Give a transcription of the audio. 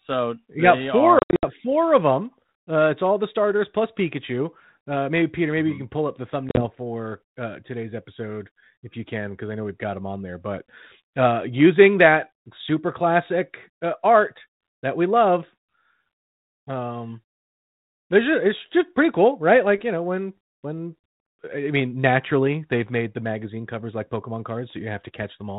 So we got four. Are... We got four of them. Uh, it's all the starters plus Pikachu. Uh, maybe Peter, maybe you mm-hmm. can pull up the thumbnail for uh, today's episode if you can, because I know we've got them on there. But uh, using that super classic uh, art that we love, um, just, it's just pretty cool, right? Like you know when when I mean naturally they've made the magazine covers like Pokemon cards, so you have to catch them